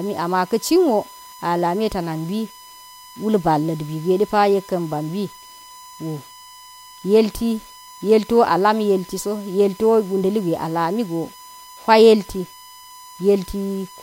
ama ka̱ cin wo a lame ta nak wul balllat ɓi gwe depa yek ka̱n mbi wu, yelfi yelfwo a lam yelfi so, yelfwo wudaligo alami hwu yelli,